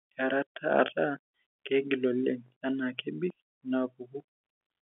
earata ataa keigil oleng enaa kebik inaapuku.